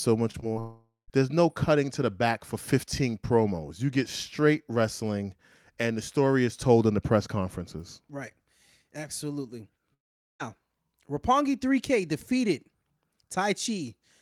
so much more? There's no cutting to the back for 15 promos. You get straight wrestling, and the story is told in the press conferences. Right. Absolutely. Now, Roppongi 3K defeated Taichi,